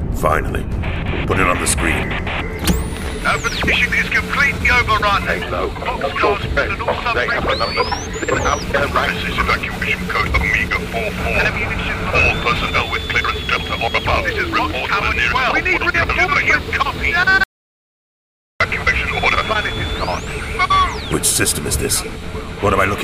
Finally. Put it on the screen. Open is completely overrun. Halo. Foxconn and all submarine out there right. This is evacuation code Omega 44. All personnel with clearance Delta or above. This is report Tower 12. We need reinforcements. Copy. evacuation order. Planet is gone. Which system is this? What am I looking